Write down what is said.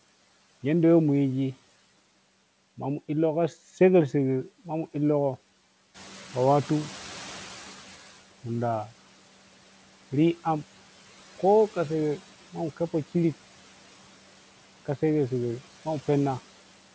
yanda wai mu yiji ma mu illesho segeh segeh ma mu illegho ma wattu munda ri am kho kha segeh ma mu khapo khirip kha segeh-segeh ma mu penna